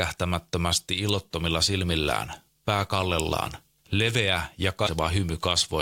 järkähtämättömästi ilottomilla silmillään, pääkallellaan, leveä ja kaikki karmaiseva hymy kasvoillaan.